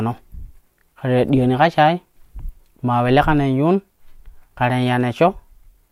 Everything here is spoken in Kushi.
kare ta ɗiyani ka shayi, maa ule leka nen yuun, karen ya neshsho,